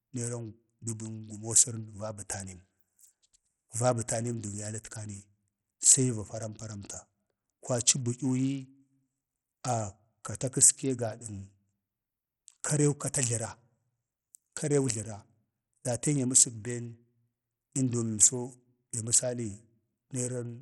neran dəbən gumosəran va batanəm va bətam əmdəg yalatkane, se ii va param paramta, kwaci bədyu yii kata kəske gadan karew bata jləra, karew jləra daten ya məsək ben indomim so ya məsali ii neran